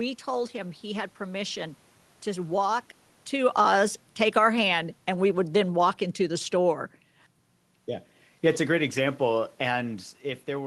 we told him he had permission to walk to us, take our hand, and we would then walk into the store. Yeah. Yeah, it's a great example. And if there